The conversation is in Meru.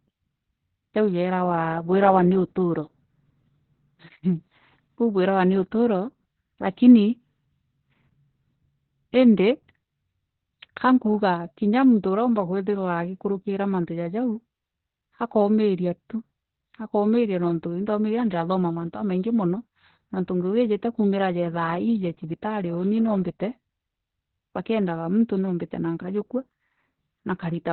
jaû jairagwa ni ûtûro enhee boû bwiragwa ni ûtoro. Lakini indi karikûûga kinya mûntû ûra ûmba kwithirwa akûrikira mantû ja jaû akaûmiria tû akaûmiria tû nontû ûnsaûmiririe ndakhoma mantû jamaingi mono nontû ngûgi ûire kûûmira ja thaii ya sibirari ûni no mbire bakiendaga mûnto no mbire na nkaûjûkisa na kkarifa